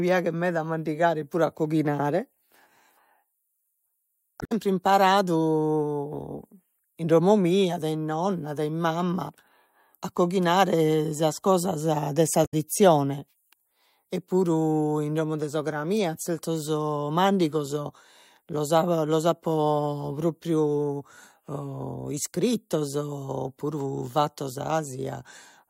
piaghet meda a mandigare e puru a coghinare, sempre imparadu in domo mia, de nonna, de mamma a coghinare sas cosas de sa tradizione e puru in domo de sogra mia zertos mandigos los los apo propriu o iscrittos o puru fattos 'asi a